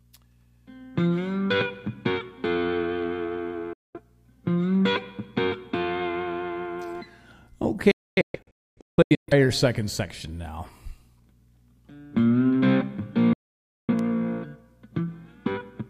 Okay, let's play the entire second section now.